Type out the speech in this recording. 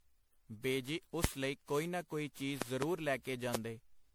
ਬੇਜੀ ਉਸ ਲਈ ਕੋਈ ਨਾ ਕੋਈ ਚੀਜ਼ ਜ਼ਰੂਰ ਲੈ ਕੇ ਜਾਂਦੇ.